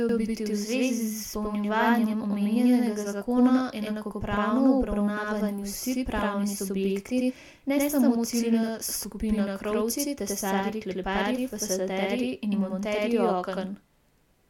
biti v zvezi z izpolnjevanjem omenjenega zakona enakopravno obravnavani vsi pravni subjekti, ne samo ciljna skupina krovci, tesarji, kleparji, fasaderji in monterji oken.